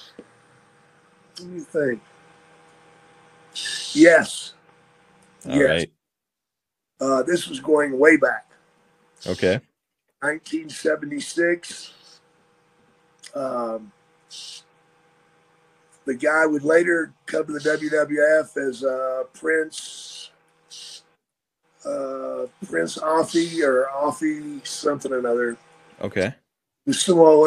do you think. Yes. All yes. Right. Uh, this was going way back. Okay. 1976. Um, the guy would later come to the WWF as uh, Prince uh, Prince Afi or Afi something or another. Okay. Who's Samoan,